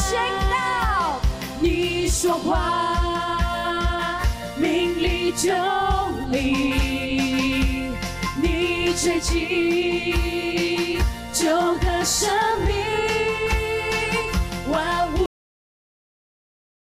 宣告，你说话，名利就里。水晶就的生命，万